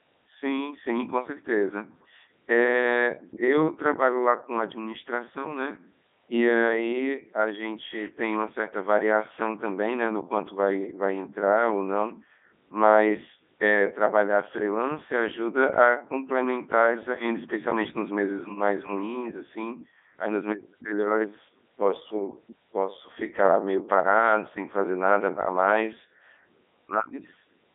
Sim, sim, com certeza. É, eu trabalho lá com administração, né? E aí a gente tem uma certa variação também, né, no quanto vai, vai entrar ou não, mas é, trabalhar freelance ajuda a complementar essa renda, especialmente nos meses mais ruins, assim. Aí nos meses melhores posso, posso ficar meio parado, sem fazer nada a mais, mas